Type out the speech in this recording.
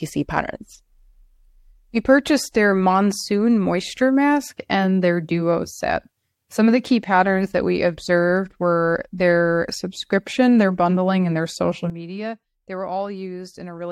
DTC patterns? We purchased their Monsoon Moisture Mask and their Duo set. Some of the key patterns that we observed were their subscription, their bundling, and their social media they were all used in a really